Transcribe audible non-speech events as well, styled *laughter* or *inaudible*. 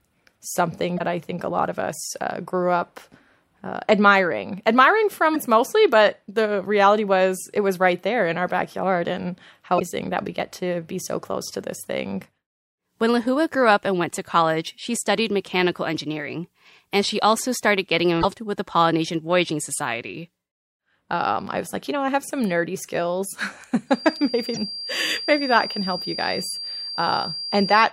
something that I think a lot of us uh, grew up uh, admiring, admiring from mostly, but the reality was it was right there in our backyard, and how amazing that we get to be so close to this thing. When Lehua grew up and went to college, she studied mechanical engineering, and she also started getting involved with the Polynesian Voyaging Society. Um, I was like, you know, I have some nerdy skills. *laughs* maybe can, maybe that can help you guys. Uh, and that